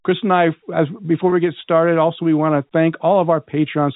Chris and I, as before we get started, also we want to thank all of our Patreon